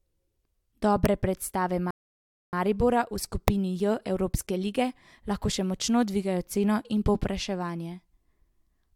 Dobre predstave Maribora v skupini J Evropske lige lahko še močno dvignejo ceno in povpraševanje.